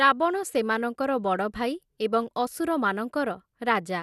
ରାବଣ ସେମାନଙ୍କର ବଡ଼ଭାଇ, ଏବଂ ଅସୁରମାନଙ୍କର ରାଜା ।